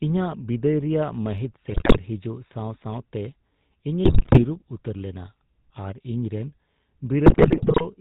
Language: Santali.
ᱤᱧᱟᱹᱜ ᱵᱤᱫᱟᱹᱭ ᱨᱮᱭᱟᱜ ᱢᱟᱹᱦᱤᱛ ᱥᱮᱴᱮᱨ ᱦᱤᱡᱩᱜ ᱥᱟᱶ ᱥᱟᱶᱛᱮ ᱤᱧᱤᱧ ᱛᱤᱨᱩᱵ ᱩᱛᱟᱹᱨ ᱞᱮᱱᱟ ᱟᱨ ᱤᱧᱨᱮᱱ ᱵᱤᱨᱟᱹᱫᱟᱹᱞᱤ ᱫᱚ